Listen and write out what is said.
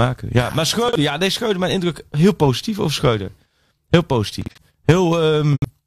maken. Ja, maar Schreuder, ja, deze Schreuder, mijn indruk heel positief over Schreuder. Heel positief. Heel, ehm,